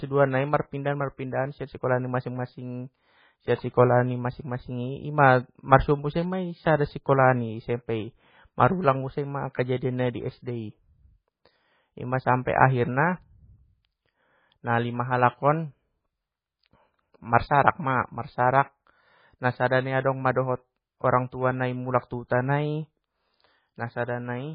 dua nai marpindahan marpindahan sai sikola ni masing masing- sian sikola ni masing masing i! Ima marsuo muse ma i sada sikolaan i SMP i, marulang musema kejadian na i SD i. Ima sampe akhirna, na lima halakon marsarak ma, marsarak nasada ni adong do orang tua nai mulak tu huta nai, nasada nai